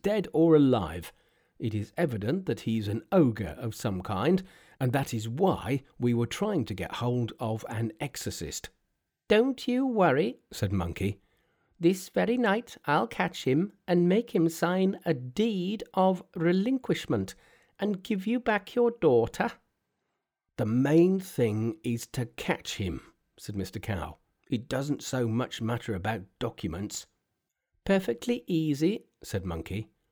dead or alive, it is evident that he's an ogre of some kind, and that is why we were trying to get hold of an exorcist. Don't you worry, said Monkey. This very night I'll catch him and make him sign a deed of relinquishment and give you back your daughter. The main thing is to catch him, said Mr. Kao. It doesn't so much matter about documents. Perfectly easy, said Monkey.